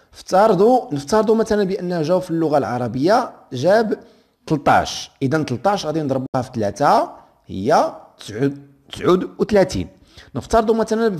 افترضوا نفترضوا مثلا بانه جاوا في اللغه العربيه جاب 13 اذا 13 غادي نضربوها في 3 هي 39 نفترضوا مثلا